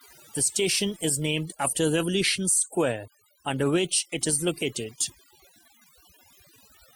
The station is named after Revolution Square, under which it is located.